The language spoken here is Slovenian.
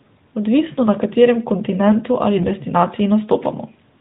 Odvisno na katerem kontinentu ali destinaciji nastopamo.